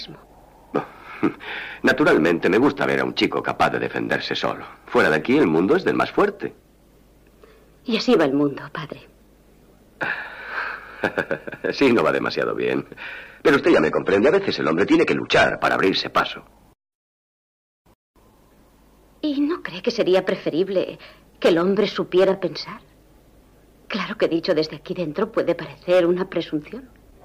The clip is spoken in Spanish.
Naturalmente, me gusta ver a un chico capaz de defenderse solo. Fuera de aquí, el mundo es del más fuerte. Y así va el mundo, padre. sí, no va demasiado bien. Pero usted ya me comprende, a veces el hombre tiene que luchar para abrirse paso. ¿Y no cree que sería preferible que el hombre supiera pensar? Claro que dicho desde aquí dentro puede parecer una presunción.